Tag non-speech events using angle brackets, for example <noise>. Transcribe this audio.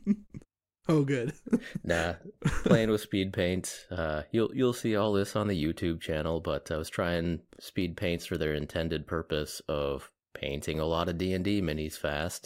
<laughs> oh, good. <laughs> nah, playing with speed paint. Uh, you'll you'll see all this on the YouTube channel, but I was trying speed paints for their intended purpose of painting a lot of D and D minis fast,